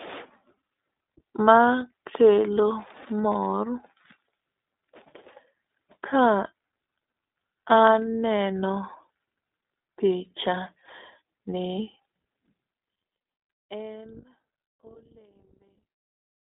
makelo mor ka aneno pichani en olembe